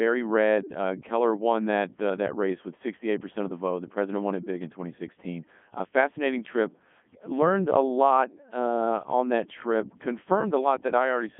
very red. Uh, Keller won that uh, that race with 68% of the vote. The president won it big in 2016. fascinating trip learned a lot uh, on that trip, confirmed a lot that I already